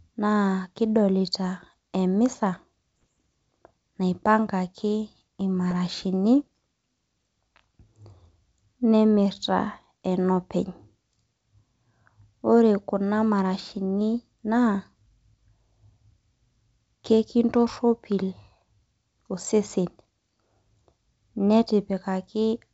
naa kidolita emisa, naipankaki imarashini, nemirta enopeny. Ore kuna marashini naa, kekintorropil osesen netipikaki